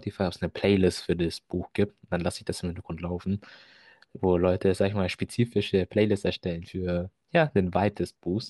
Spotify, ob es eine Playlist für das Buch gibt. dann lasse ich das im Hintergrund laufen, wo Leute, sag ich mal, spezifische Playlists erstellen für, ja, den Vibe des Buchs.